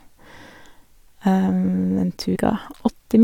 En tur cirka åtti